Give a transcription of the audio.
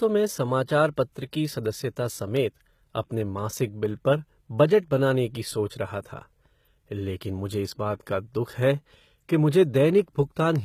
तो मैं समाचार पत्र की सदस्यता समेत अपने मासिक बिल पर बजट बनाने की सोच रहा था, लेकिन मुझे इस बात का दुख है कि मुझे दैनिक भुगतान